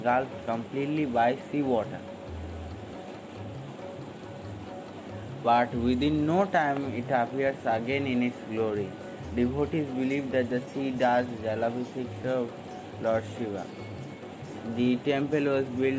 engulfed completely by seawater. but within no time it appears again in its glory. Devotees believe that the sea does Jalabhishek of Lord Shiva. The temple was built